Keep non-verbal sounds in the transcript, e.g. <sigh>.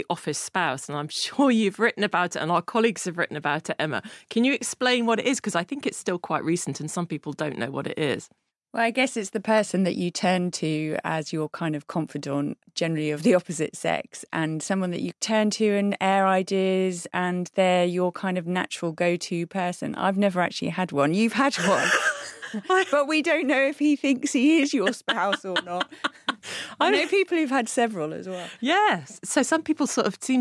office spouse, and I'm <laughs> sure you've written about it and our colleagues have written about it, Emma. Can you explain what it is? Because I think it's still quite recent and some people don't know what it is. Well, I guess it's the person that you turn to as your kind of confidant, generally of the opposite sex, and someone that you turn to and air ideas, and they're your kind of natural go to person. I've never actually had one. You've had one. <laughs> <laughs> but we don't know if he thinks he is your spouse or not. <laughs> I know people who've had several as well. Yes. So some people sort of seem